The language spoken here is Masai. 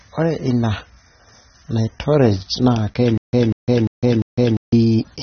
Ore ina naitrojen naa kelimu entii